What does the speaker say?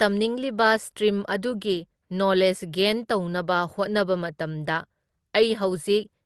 ꯇꯝꯅꯤꯡꯂꯤꯕ stream ꯑꯗꯨꯒꯤ knowledge gain ꯇꯧꯅꯕ ꯍꯣꯠꯅꯕ ꯃꯇꯝꯗ ꯑꯩ ꯍꯧꯖꯤꯛ